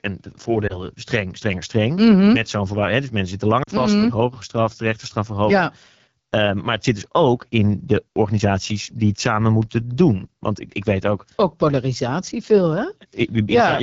en voordelen streng, strenger, streng. Mhm. Met zo'n voorwaarde. Dus mensen zitten langer vast, mm -hmm. hoger gestraft, rechterstraffen hoger. Ehm, maar het zit dus ook in de organisaties die het samen moeten doen. Want ik, ik weet ook. Ook polarisatie veel, hè? ja,